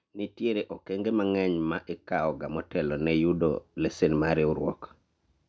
nitiere okenge mang'eny ma ikawo ga motelo ne yudo lesen mar riwruok